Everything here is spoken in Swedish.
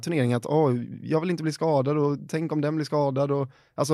turneringen att oh, jag vill inte bli skadad och tänk om den blir skadad. Och, alltså,